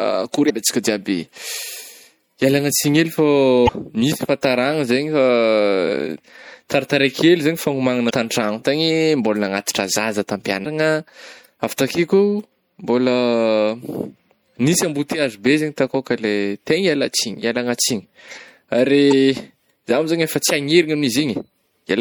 Akôry aby antsika jiaby eh, ialagna tsigny hely fô misy fahataragna zegny taratara kely zany fagnomanana tan-tragno tagny, mbola nanatitra zaza ta mpiagnaragna avy takeo ko mbola nisy amboteilazy be zegny takao ka le, tegna iala tsigny, ialagna tsigny, ary zao zegny efa tsy agnerigna amin'izy igny eh,